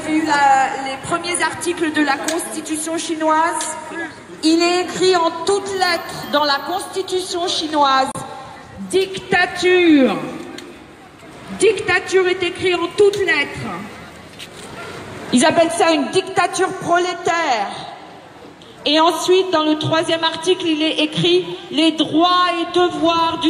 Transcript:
vu les premiers articles de la Constitution chinoise Il est écrit en toutes lettres dans la Constitution chinoise « Dictature ». Dictature est écrit en toutes lettres. Ils appellent ça une dictature prolétaire. Et ensuite, dans le troisième article, il est écrit les droits et devoirs du